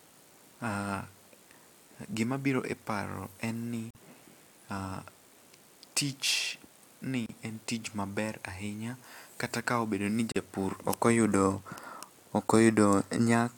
Ah gimabiro e paro en ni ah tichni en tij maber ahinya kata ka obedo ni japur okoyudo nyak